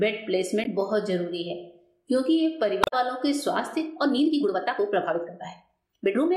bed placement बहुत जरूरी है क्योंकि ये परिवार वालों के स्वास्थ्य और नींद की गुणवत्ता को प्रभावित करता है बेडरूम में